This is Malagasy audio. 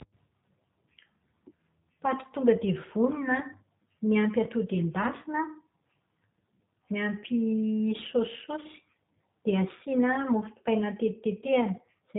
Paty tonga dia vonona miampy atody endasina miampy saosisaosy dia asiana mofo dipaina tetitetehana. Izay